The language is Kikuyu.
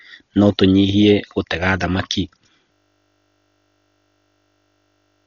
no tũnyihie gũtega thamaki.